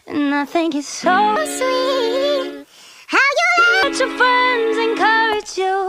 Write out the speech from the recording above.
and I think it's so sweet. How you let your friends encourage you